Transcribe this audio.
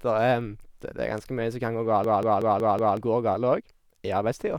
der er det Det er ganske mye som kan gå galt, går galt òg, i arbeidstida.